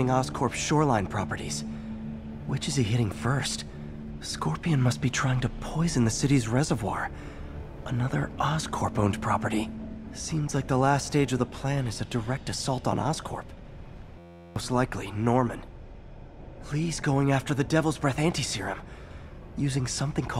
Oscorp's shoreline properties. Which is he hitting first? Scorpion must be trying to poison the city's reservoir. Another Oscorp-owned property. Seems like the last stage of the plan is a direct assault on Oscorp. most likely, Norman. Li's going after the Devil's Breath anti-serum, using something